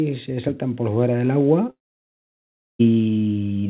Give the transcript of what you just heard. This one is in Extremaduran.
se saltan por huera del'augua